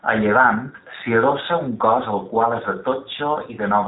A llevant s'hi adossa un cos el qual és de totxo i de nova